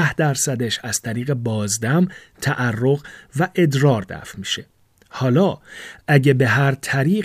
درصدش از طریق بازدم، تعرق و ادرار دفع میشه. حالا اگه به هر طریقی